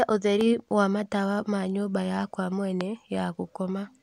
ūtheri wa matawa ma nyūmba yakwa mwene ya gūkoma